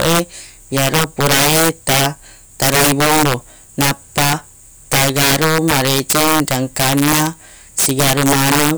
e yaro pura e ta taroi bumbu nappa tagaru madeceng gangkanna sigaru maneng